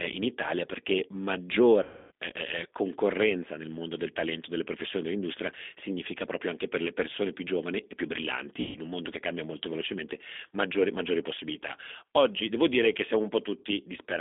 eh, in Italia, perché maggiore eh, eh, eh, concorrenza nel mondo del talento, delle professioni, dell'industria, significa proprio anche per le persone più giovani e più brillanti, in un mondo che cambia molto velocemente, maggiori, maggiori possibilità. Oggi devo dire che siamo un po' tutti disperati